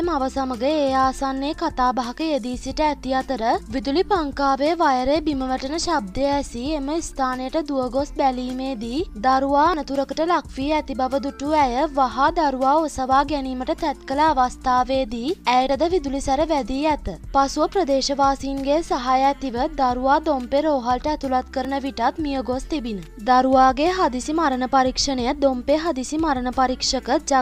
මව සමග ඒ ආසන්නේ කතාබහක යෙදී සිට ඇති අතර විදුලි මුලි පංකාවේ වයරේ බිමවටන ශබ්දය ඇසී එම ස්ථානයට දුවගොස් බැලීමේදී දරුවා අනතුරකට ලක්වී ඇති බව දුටු ඇය වහා දරුවා ඔසවා ගැනීමට තැත් කළ අවස්ථාවේදී ඇයටද විදුලිසැර වැදී ඇත. පසුව ප්‍රදේශවාසීන්ගේ සහය ඇතිව දරුවා දොම්පෙ රෝහල්ට ඇතුළත් කරන විටත් මියගොස් තිබින. දරුවාගේ හදිසි මරණ පරීක්ෂණය දොම්පේ හදිසි මරණ පරීක්ෂක